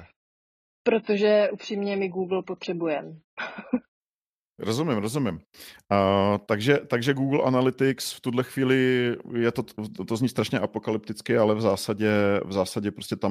Protože upřímně my Google potřebujeme. Rozumím, rozumím. Uh, takže, takže Google Analytics v tuhle chvíli, je to, to, to zní strašně apokalypticky, ale v zásadě, v zásadě prostě